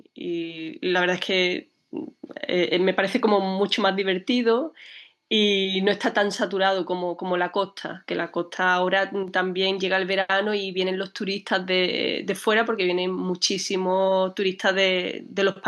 y la verdad es que eh, eh, me parece como mucho más divertido y no está tan saturado como, como la costa, que la costa ahora también llega el verano y vienen los turistas de, de fuera, porque vienen muchísimos turistas de, de los